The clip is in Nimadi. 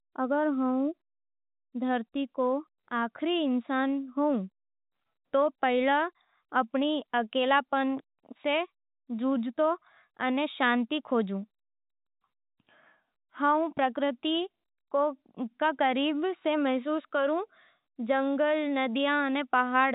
अगर मैं धरती रो आखिरी इंसान होतो, तो पहले आपणी अकेलापन सै जूझता अने शांति खोजता। हाऊ प्रकृति रो करीब सै महसूस करूँ, जंगल, नदिया अने पहाड़ां